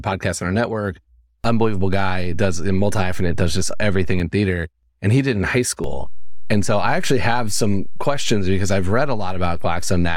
podcast on our network, unbelievable guy, does in multi hyphenate, does just everything in theater. And he did in high school. And so I actually have some questions because I've read a lot about Quaxo